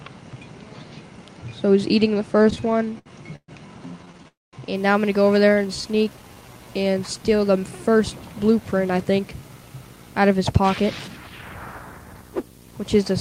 So he's eating the first one. And now I'm going to go over there and sneak and steal the first blueprint, I think, out of his pocket, which is the Spice Operation